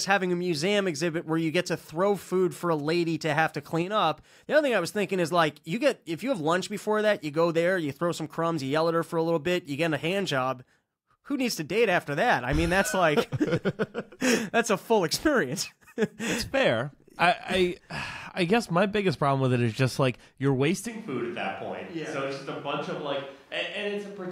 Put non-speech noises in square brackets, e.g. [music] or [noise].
having a museum exhibit where you get to throw food for a lady to have to clean up. The other thing I was thinking is like, you get, if you have lunch before that, you go there, you throw some crumbs, you yell at her for a little bit, you get a hand job. Who needs to date after that? I mean, that's like, [laughs] that's a full experience. [laughs] it's fair. I, I, guess my biggest problem with it is just like you're wasting food at that point. Yeah. So it's just a bunch of like, and it's a